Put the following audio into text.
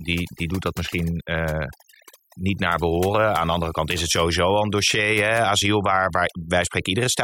die, die doet dat misschien eh, niet naar behoren. Aan de andere kant is het sowieso al een dossier, hè, asiel, waar, waar wij spreken iedere